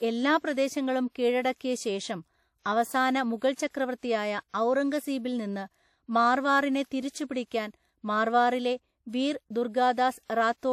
എല്ലാ പ്രദേശങ്ങളും കീഴടക്കിയ ശേഷം, അവസാന മുഗൾ ചക്രവർത്തിയായ ഔറംഗസീബിൽ നിന്ന് മാർവാറിനെ തിരിച്ചുപിടിക്കാൻ മാർവാറിലെ വീർ ദുർഗാദാസ് റാത്തോഡ്